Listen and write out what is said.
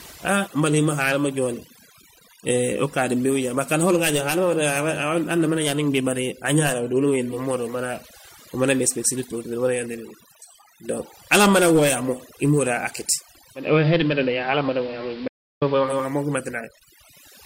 haa mboli hi ma Haala ma jooni. Uu ggaadi mbii, bari holla gaaj Haala ma mada yaa ana mada ñaani mbii bari, añaana uduulu wiindi ma wi ma húrin yaa umada, megsi megsini btooti biindi ma, umada. Halaa mmada wooye a mo hi ma húri yaa aa ggíti, héde mmadana yaa halaa mmada wooye, bari ma a mo we martir ndaani